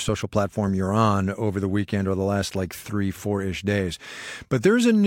social platform you're on over the weekend or the last like three, four ish days. But there's a